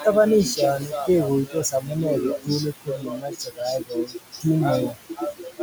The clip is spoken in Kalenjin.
katabanisio ni, keguitos amune kiptulit kokimeche koyay ki neu noto.